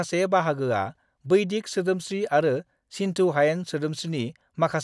माखासे बाहागोया बैदिक सोदोमस्रि आरो सिन्धु हायेन सोदोमस्रिनि माखासे